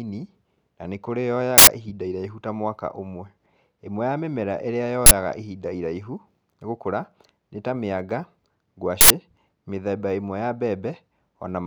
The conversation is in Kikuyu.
na nĩ kũrĩ yoyaga ihinda iraihu ta mwaka ũmwe. ĩmwe ya mĩmera ĩrĩa yoyaga ihinda iraihu, gũkũra nĩ ta mĩanga, ngwacĩ, mĩthemba ĩmwe ya mbembe, o na